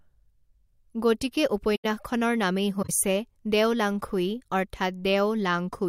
গতিকে উপন্যাসখনৰ নামেই হৈছে দেও লাঙখুই অৰ্থাৎ দেও লাঙখুই